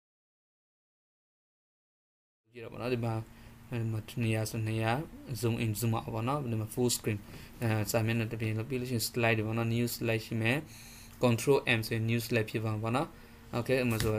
ဒီ zoom လို့ zoom ဆိုတာကအကြည့်လောက်ကြည့်တော့ဗောနော်ဒီမှာဒီနေရာဆိုနေရာ zoom in zoom out ဗောနော်ဒီမှာ full screen အဲစာမျက်နှာတစ်ပြင်လောက်ပြီးလို့ရှိရင် slide ဗောနော် new slide ရှိမယ် control m ဆိုရင် new slide ဖြစ်ပါဗောနော် okay အမဆိုတေ